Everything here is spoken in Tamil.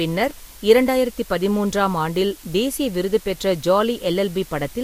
பின்னர் இரண்டாயிரத்தி பதிமூன்றாம் ஆண்டில் தேசிய விருது பெற்ற ஜாலி எல்எல்பி படத்தில்